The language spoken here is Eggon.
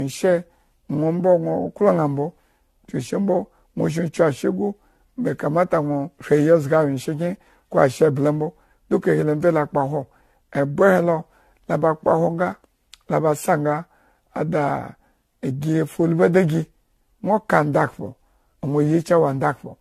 anwyenshe mbo nwo oklo ña mbo chuku mbo nwo shen kyu ashe gu bekamata gno shri ayi ozga anwyenshenki ko ashe-eble mbo duka ohi mbo la kpahwo ebre he lo la ba kpahwo nga la ba sa nga ada a egi fulbi da gi nwo ka andakhpo, nwo yi cewa andakhpo,